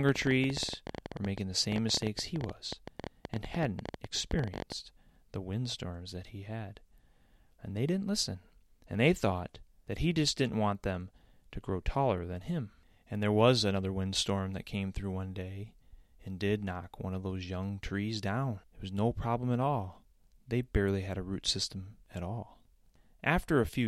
trees were making the same mistakes he was, and hadn't experienced the windstorms that he had. And they didn't listen, and they thought that he just didn't want them to grow taller than him. And there was another windstorm that came through one day and did knock one of those young trees down. It was no problem at all they barely had a root system at all. After a few